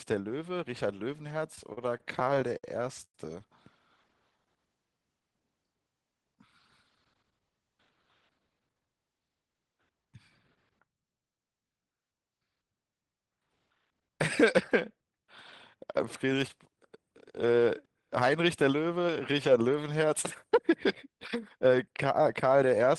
der Löwe, Richard Löwenherz oder Karl der Erste? Äh, Friedrich, äh, Heinrich der Löwe, Richard Löwenherz, äh, Ka Karl der